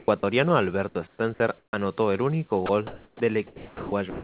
ecuatoriano Alberto Spencer anotó el único gol del equipo uruguayo.